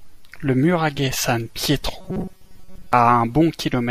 Le nuraghe San Pietro, à un bon kilomètre